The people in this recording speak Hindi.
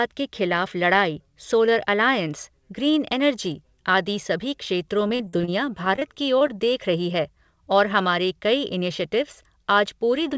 के खिलाफ़ लड़ाई, सोलर अलायंस, ग्रीन एनर्जी, आदि सभी क्षेत्रों में दुनिया भारत की ओर देख रही है और हमारे कई इनीशेटिव्स आज पूरी